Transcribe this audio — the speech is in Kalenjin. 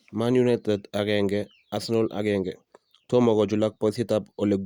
Man United 1-Arsenal 1: Tomo kojulak boisiet ab Ole